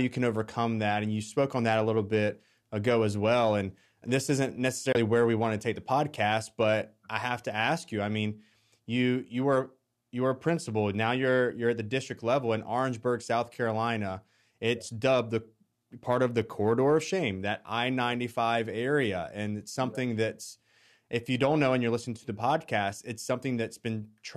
you can overcome that. And you spoke on that a little bit ago as well. And this isn't necessarily where we want to take the podcast, but I have to ask you. I mean, you you were you were a principal. Now you're you're at the district level in Orangeburg, South Carolina. It's dubbed the part of the corridor of shame, that I 95 area. And it's something right. that's, if you don't know and you're listening to the podcast, it's something that's been